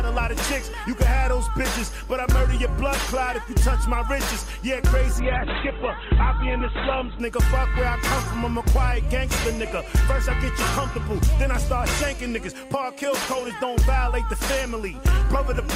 a lot of chicks, you can have those bitches. But I murder your blood clot if you touch my riches. Yeah, crazy ass skipper, I be in the slums, nigga. Fuck where I come from, I'm a quiet gangster nigga. First, I get you comfortable, then I start shanking niggas. Park Hill coders don't violate the family. Brother to